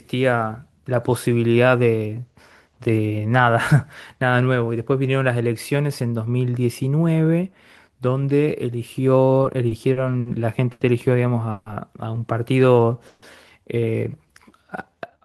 existía la posibilidad de, de nada, nada nuevo. Y después vinieron las elecciones en 2019, donde eligió, eligieron, la gente eligió, digamos, a, a un partido eh, a-